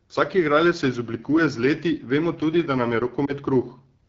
Vsak igralec se izoblikuje z leti, vemo tudi, da nam je rokomet kruh.